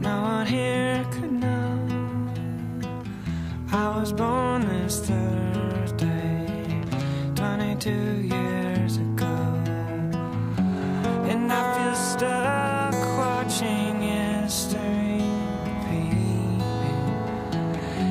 No one here could know. I was born this Thursday, 22 years ago. And I feel stuck watching history repeating.